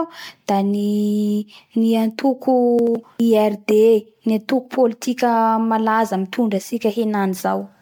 da ny antoko IRD ny antoko politika malaza mitondra amitsika henany zao.